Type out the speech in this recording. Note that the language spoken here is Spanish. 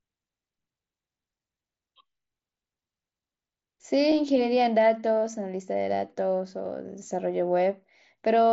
Sí, ingeniería en datos, analista de datos o desarrollo web, pero